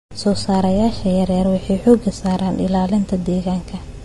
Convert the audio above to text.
Soosaarayaasha yaryar waxay xooga saaraan ilaalinta deegaanka.